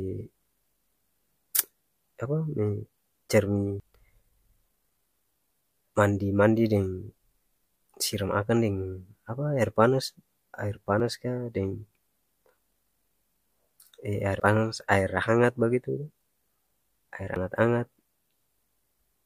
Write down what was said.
mandi-mandi deng siram akang deng aer panas aer-panas ka deng aer hangat bagitu aer angat-angat.